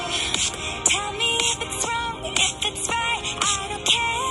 Tell me if it's wrong, if it's right, I don't care.